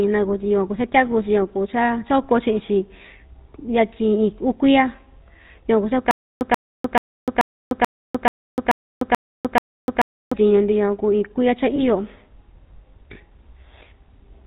naku tyi yukuan kuu chatyaku‑chi yukuan kuu cha chakuako chi'in‑chi yatyin ii uu kuiya yukuan kuu cha‑kuakachi‑chi chatyiñu‑ndi yukuan kuu iin kuiya cha iyo.